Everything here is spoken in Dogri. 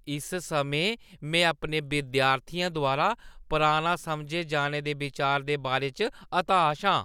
इस समें, में अपने विद्यार्थियें द्वारा पराना समझे जाने दे बिचार दे बारे च हताश आं।